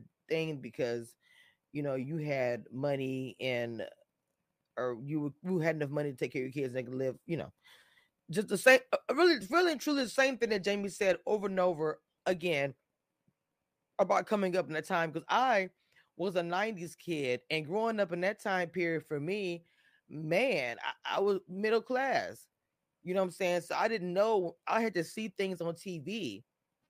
thing because, you know, you had money and or you you had enough money to take care of your kids and they could live, you know. Just the same, uh, really, really and truly the same thing that Jamie said over and over again about coming up in that time. Because I was a 90s kid, and growing up in that time period for me, man, I, I was middle class. You know what I'm saying? So I didn't know I had to see things on TV.